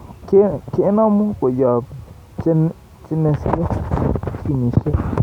kenomu koyob genesiek